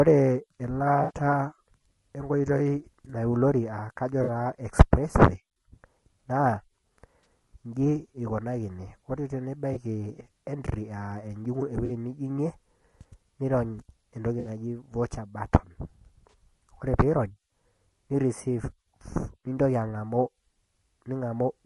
Ore elaata enkoitoi naulori ajo taa expressway, naa inji eikunakini, ore tenibaiki entry aa ewueji nijing'ie, nirony entoki naji vaucher button, ore pee irony, nireceive, nintoki ang'amu